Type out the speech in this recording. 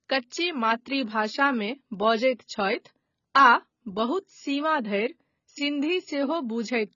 कच्ची मातृभाषामे बजैत छथि आ बहुत सीमा धरि सिन्धी सेहो बुझैत